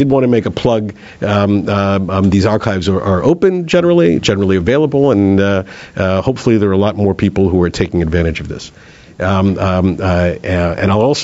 did want to make a plug. Um, uh, um, these archives are, are, open generally, generally available, and uh, uh, hopefully there are a lot more people who are taking advantage of this. Um, um, uh, uh, and I'll also